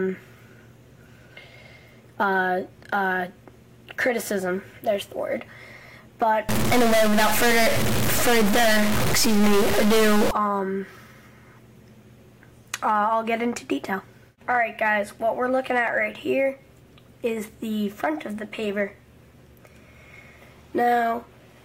uh, uh, criticism. There's the word. But anyway, without further further excuse me ado, um, uh, I'll get into detail. Alright guys, what we're looking at right here is the front of the paver. Now,